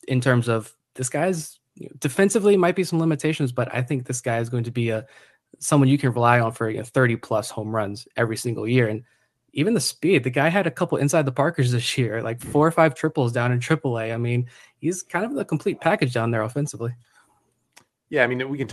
in terms of this guy's you know, defensively might be some limitations, but I think this guy is going to be a someone you can rely on for you know, 30 plus home runs every single year. And even the speed, the guy had a couple inside the Parkers this year, like hmm. four or five triples down in AAA. I mean, he's kind of the complete package down there offensively. Yeah, I mean, we can